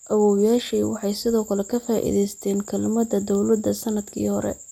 Awoowyaashay waxay sidoo kale ka faa'iideysteen kaalmada dawladda sannadkii hore.